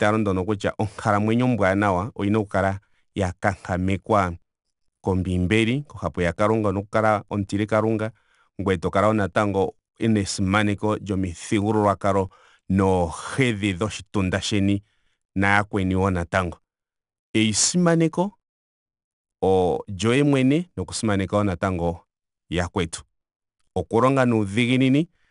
eitaali ndono kutya onkalamwenyo ombwaanawa oyina oku kala ya kankamekwa kombiimbeli. kohapu ya kalunga. wuna oku kala omutili kalunga. ngoye to kala wo natango wuna esimaneko lomithigululwakalo noohedhi dhoshitunda sheni nayakweni wo natango eisimaneko o lyoye mwene noku simaneka wo natango yakwetu. Okulonga nuudhiginini.